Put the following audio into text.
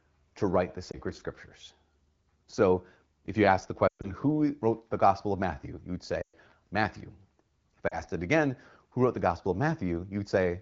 to write the sacred scriptures. So if you ask the question, who wrote the Gospel of Matthew? You'd say, Matthew. If I asked it again, who wrote the Gospel of Matthew? You'd say,